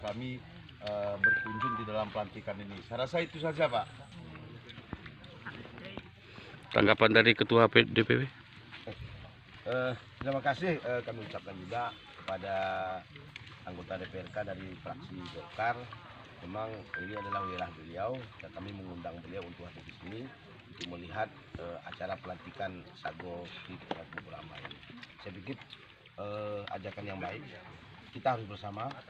kami Eh, berkunjung di dalam pelantikan ini. Saya rasa itu saja, Pak. Tanggapan dari Ketua DPW? eh, terima kasih eh, kami ucapkan juga kepada anggota DPRK dari fraksi Golkar. Memang ini adalah wilayah beliau dan kami mengundang beliau untuk hadir di sini untuk melihat eh, acara pelantikan Sago di Tempat ini. Saya pikir eh, ajakan yang baik kita harus bersama